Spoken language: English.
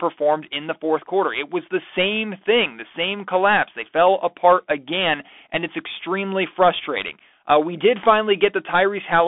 performed in the fourth quarter. It was the same thing, the same collapse. They fell apart again and it's extremely frustrating. Uh, we did finally get the Tyrese